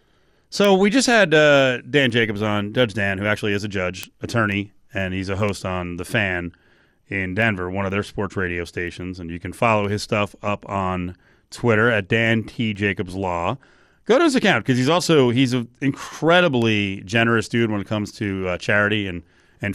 So we just had uh, Dan Jacobs on, Judge Dan, who actually is a judge, attorney, and he's a host on The Fan in Denver, one of their sports radio stations. And you can follow his stuff up on Twitter at Dan T. Jacobs Law. Go to his account because he's also he's an incredibly generous dude when it comes to uh, charity and and